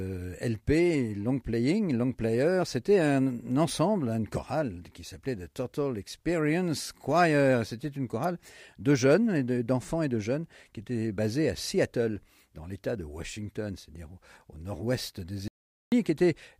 LP, long playing, long player. C'était un ensemble, une chorale qui s'appelait The Total Experience Choir. C'était une chorale de jeunes, d'enfants et de jeunes, qui était basée à Seattle, dans l'État de Washington, c'est-à-dire au, nord-ouest des qui était